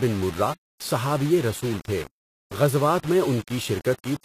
بن Murrah صحابیِ رسول تھے، غزوات میں اُن کی شرکت کی